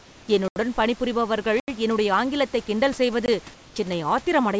என்னுடன் பணிபுரிபவர்கள் என்னுடைய ஆங்கிலத்தை கிண்டல் செய்வது என்னை ஆத்திரமடைய